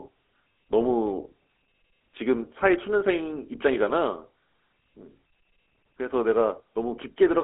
너무 지금 사회 초년생 입장이잖아. 음. 그래서 내가 너무 깊게